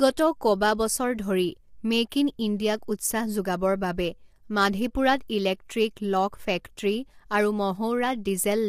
বিগত কবাবছৰ ধৰি মেক ইন ইণ্ডিয়াক উৎসাহ যোগাবৰ বাবে মাধেপুৰাত ইলেক্ট্ৰিক ল ক ফেক্টৰী আৰু মঢ়ৌৰাত ডিজেল